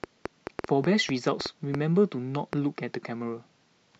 for best results remember to not look at the camera